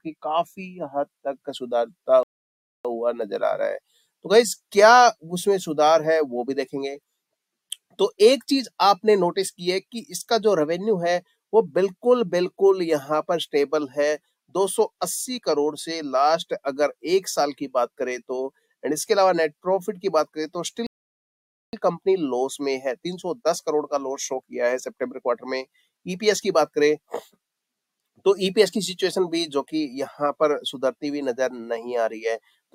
कि काफी हद तक सुधारता हुआ नजर आ रहा है तो गाइज क्या उसमें सुधार है वो भी देखेंगे तो एक चीज आपने नोटिस की है कि इसका जो रेवेन्यू है वो बिल्कुल बिल्कुल यहाँ पर स्टेबल है 280 करोड़ से लास्ट अगर एक साल की बात करें तो एंड इसके अलावा नेट प्रॉफिट की बात करें तो स्टिल कंपनी लॉस में है 310 करोड़ का लॉस शो किया है सितंबर क्वार्टर में ईपीएस की बात करें तो ईपीएस की सिचुएशन भी जो कि यहाँ पर सुधरती हुई नजर नहीं आ रही है